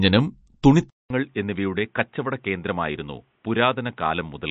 വ്യഞ്ജനം തുണിത്തരങ്ങൾ എന്നിവയുടെ കച്ചവട കേന്ദ്രമായിരുന്നു പുരാതന കാലം മുതൽക്കേ